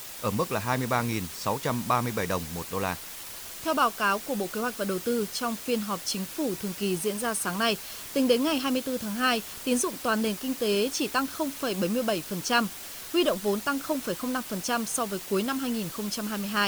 ở mức là 23.637 đồng một đô la. Theo báo cáo của Bộ Kế hoạch và Đầu tư trong phiên họp chính phủ thường kỳ diễn ra sáng nay, tính đến ngày 24 tháng 2, tín dụng toàn nền kinh tế chỉ tăng 0,77%, huy động vốn tăng 0,05% so với cuối năm 2022.